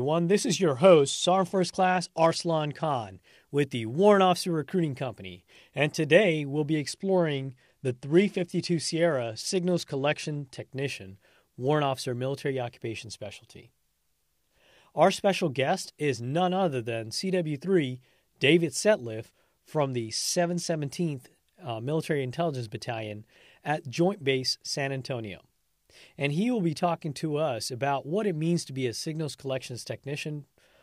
everyone. This is your host, SAR First Class Arslan Khan with the Warrant Officer Recruiting Company. And today we'll be exploring the 352 Sierra Signals Collection Technician, Warrant Officer Military Occupation Specialty. Our special guest is none other than CW3 David Setliff from the 717th uh, Military Intelligence Battalion at Joint Base San Antonio and he will be talking to us about what it means to be a signals collections technician,